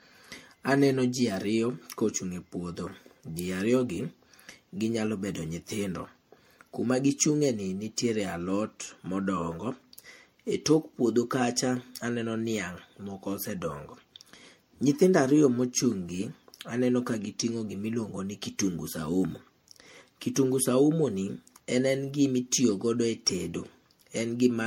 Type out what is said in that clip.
Aneno jii ariyo, kochung' e puodho. Jii ariyo gi, ginyalo bedo nyithindo. Kuma gichung'e ni nitiere alot modongo, e tok puodho kacha aneno niang' moko osedongo. Nyithindo ariyo mochung' gi aneno ka giting'o gimiluongo ni kitungu saumo. Kitungu saumo ni en en gimitiyo godo e tedo. En gima